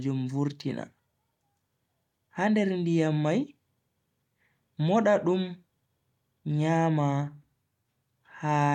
majum vurtina ha nder ndiyam mai, moda dum nyama hara.